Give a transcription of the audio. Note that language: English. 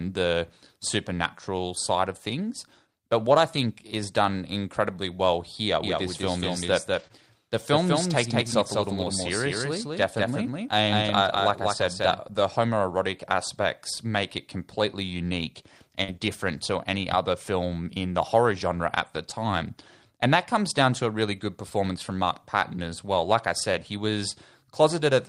the supernatural side of things. But what I think is done incredibly well here with this film is that the film's taking itself a little more seriously, definitely. And uh, like I said, that the homoerotic aspects make it completely unique and different to any other film in the horror genre at the time. And that comes down to a really good performance from Mark Patton as well. Like I said, he was closeted at